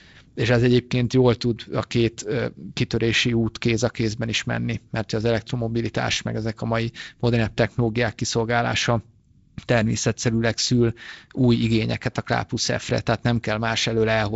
és ez egyébként jól tud a két kitörési út kéz a kézben is menni, mert az elektromobilitás, meg ezek a mai modernebb technológiák kiszolgálása természetszerűleg szül új igényeket a Klápusz f tehát nem kell más elől